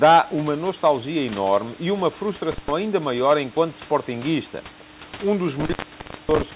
dá uma nostalgia enorme e uma frustração ainda maior enquanto sportinguista um dos